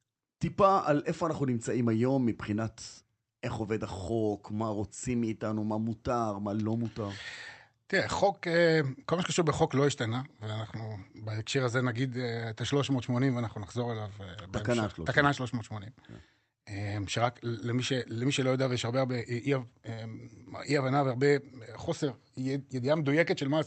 טיפה על איפה אנחנו נמצאים היום מבחינת איך עובד החוק, מה רוצים מאיתנו, מה מותר, מה לא מותר. תראה, חוק, אה, כל מה שקשור בחוק לא השתנה, ואנחנו בהקשר הזה נגיד את ה-380 ואנחנו נחזור אליו. תקנה 380. תקנה 380. אמ, שרק למי, ש, למי שלא יודע, ויש הרבה הרבה אי, אמ, אי הבנה והרבה חוסר ידיעה מדויקת של מה